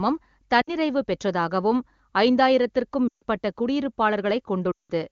தன்னிறைவு பெற்றதாகவும், ஐந்தாயிரத்திற்கும் மேற்பட்ட குடியிருப்பாளர்களைக் கொண்டுள்ளது.